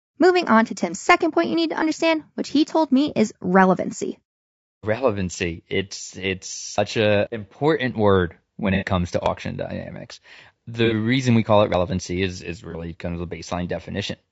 Moving on to Tim's second point you need to understand, which he told me is relevancy. Relevancy. It's it's such a important word when comes to auction dynamics. The reason we call it relevancy is is really kind of the baseline definition.